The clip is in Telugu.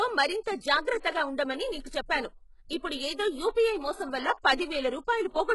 మరింత జాగ్రత్తగా ఉండమని నీకు చెప్పాను.ఇప్పుడు ఏదో యుపిఐ మోసం వల్ల పది వేల రూపాయలు